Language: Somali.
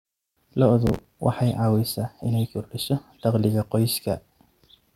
Lo'du waxay caawisaa inay kordhiso dakhliga qoyska.